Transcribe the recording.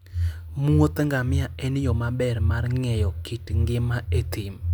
muodh ngamia en yo maber mar ng'eyo kit ngima e thim.